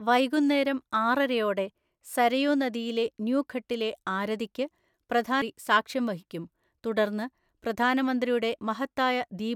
വൈകുന്നേരം ആറരയോടെ, സരയൂ നദിയിലെ ന്യൂഘട്ടിലെ ആരതിക്ക് പ്രധാനമന്ത്രി സാക്ഷ്യം വഹിക്കും, തുടർന്ന് പ്രധാനമന്ത്രിയുടെ മഹത്തായ